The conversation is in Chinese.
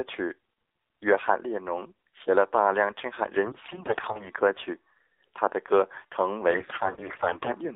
曲。约翰·列侬写了大量震撼人心的抗议歌曲，他的歌成为参与反战运